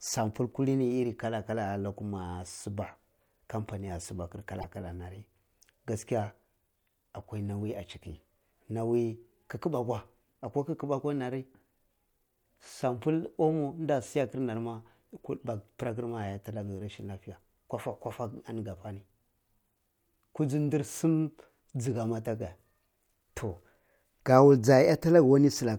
sabal kulini iri kala-kala allakuma a siba, company a siba kiri kalar-kala nari gaskiya akwai nawi ah chiki nawi kukubu akwa, akwa kukubu akwa nari sabul, omo nna siya kir na ma gi pina gir ma ah eh ti bge rashin lafiya kofa kofa ani ga kwa ni kuji dir sim jigga nar ma allaya toh ka wull ja iyati alaga wzini silaka